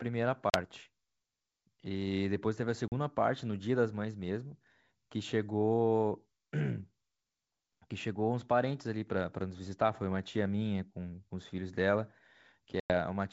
primeira parte. E depois teve a segunda parte, no Dia das Mães mesmo, que chegou. que chegou uns parentes ali pra pra nos visitar. Foi uma tia minha com, com os filhos dela, que é uma